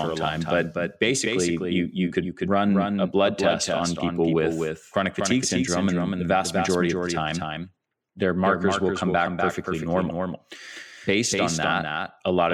for a long time. But basically, you you could run a blood test on people with chronic fatigue syndrome, and the vast majority of the time, their markers will come back perfectly normal. Based on that, a